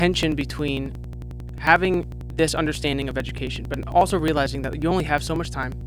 tension between having this understanding of education, but also realizing that you only have so much time.